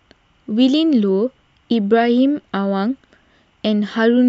Willin Low Ibrahim Awang and Harun